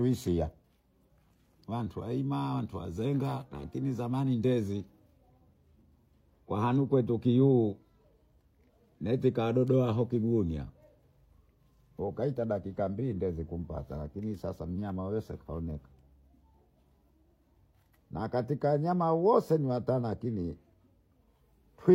ishia watu waima watu wazenga, lakini zamani ndezi kwa hanu kwetu kiuu nezi kahdodoa hao kiunya ukaita dakika mbili ndezi kumpata lakini sasa mnyana wese kaoneka, na katika wanyama wose ni watana lakini